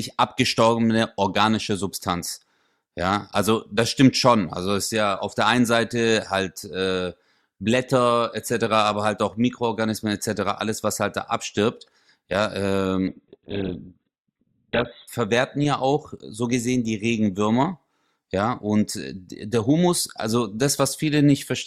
abgestorbene organische Substanz. Ja, also das stimmt schon. Also ist ja auf der einen Seite halt äh, Blätter etc., aber halt auch Mikroorganismen etc., alles, was halt da abstirbt, ja, ähm, äh, das verwerten ja auch so gesehen die Regenwürmer. Ja, und äh, der Humus, also das, was viele nicht verstehen,